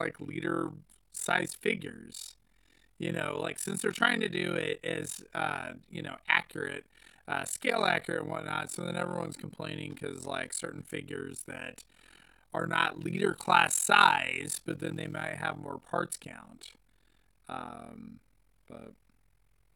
like leader size figures you know like since they're trying to do it as uh you know accurate uh scale accurate and whatnot so then everyone's complaining because like certain figures that are not leader class size but then they might have more parts count um but